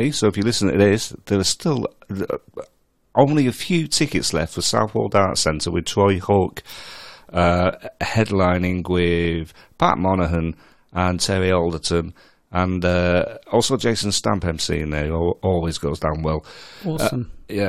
So if you listen to this, there are still uh, only a few tickets left for Southwold Arts Centre with Troy Hawke uh, headlining with Pat Monahan and Terry Alderton. And uh, also Jason Stamp MC in there always goes down well. Uh, awesome. Uh, yeah.